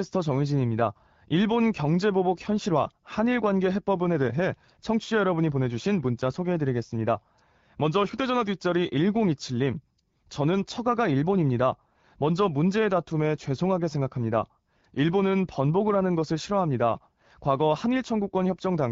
정희진입니다. 일본 경제보복 현실화, 한일관계 해법은에 대해 청취자 여러분이 보내주신 문자 소개해드리겠습니다. 먼저 휴대전화 뒷자리 1027님. 저는 처가가 일본입니다. 먼저 문제의 다툼에 죄송하게 생각합니다. 일본은 번복을 하는 것을 싫어합니다. 과거 한일청구권 협정